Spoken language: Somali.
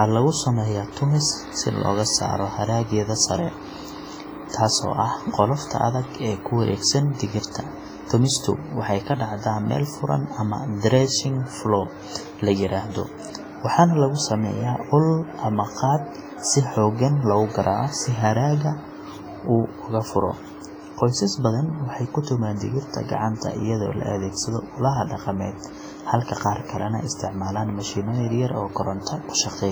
lagu sameeyaa tumis si looga saaro haraggeeda sare, taasoo ah qolofta adag ee ku wareegsan digirta. Tumistu waxay ka dhacdaa meel furan ama threshing floor la yiraahdo, waxaana lagu sameeyaa ul ama qaad si xooggan loogu garaaco si haragga uu uga furo. Qoysas badan waxay ku tumaan digirta gacanta iyadoo la adeegsado ulaha dhaqameed, halka qaar kalena isticmaalaan mashiinno yar yar oo koronto ku shaqeeya.